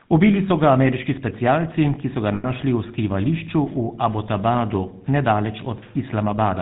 Ubili so ga ameriški specialci, ki so ga našli v skrivališču v Abotabadu nedaleč od Islamabada.